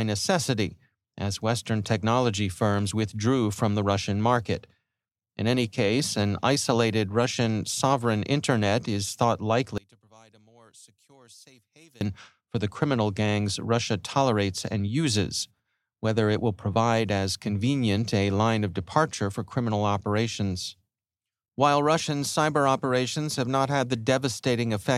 necessity, as Western technology firms withdrew from the Russian market. In any case, an isolated Russian sovereign internet is thought likely to provide a more secure safe haven for the criminal gangs Russia tolerates and uses. Whether it will provide as convenient a line of departure for criminal operations. While Russian cyber operations have not had the devastating effects